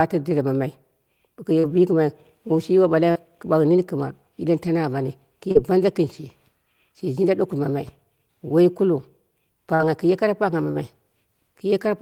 ɓate derenmai boku ye bɨkɨmai wom yiwa ɓalai kɨ ɓak nini kɨma don tani amani, kɨye banja gɨn shi, shi jinda ɗuko mamai woi kulin pangha kuye kare pagha mamai, kɨye kara pa